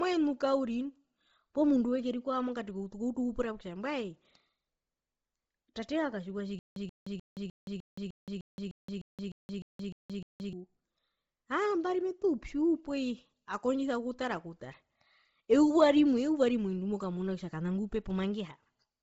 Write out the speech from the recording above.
mweenuka uriri poo wekerikoha mokati koutuku outu okupura kutja mbwae tate wakatjikwatjike aa mbari ameto upyu nooye noye akondjisa okutara kutara eyuva rimwe eyuva rimwe ndimokamuna kutja kana ngwi upepa omangeha